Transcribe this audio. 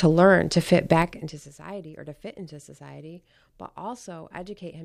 to learn to fit back into society or to fit into society, but also educate